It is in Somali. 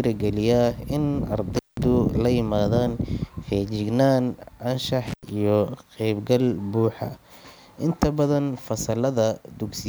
dhiirrigeliyaa in ardaydu la yimaadaan feejignaan, anshax, iyo ka qaybgal buuxa. Inta badan fasallada